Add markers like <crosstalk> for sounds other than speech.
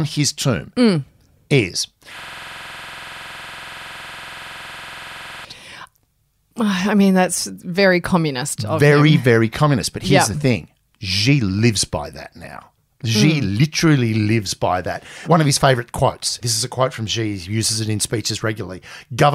his tomb mm. is <sighs> I mean, that's very communist. very, him. very communist. But here's yep. the thing Xi lives by that now. Xi mm. literally lives by that. One of his favorite quotes this is a quote from Xi, he uses it in speeches regularly